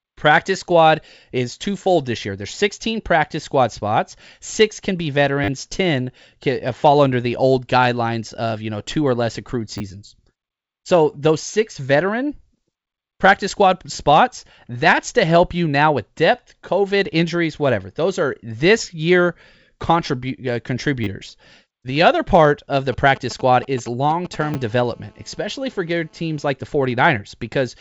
Practice squad is twofold this year. There's 16 practice squad spots. Six can be veterans. Ten can uh, fall under the old guidelines of you know two or less accrued seasons. So those six veteran practice squad spots, that's to help you now with depth, COVID, injuries, whatever. Those are this year contribu- uh, contributors. The other part of the practice squad is long term development, especially for good teams like the 49ers, because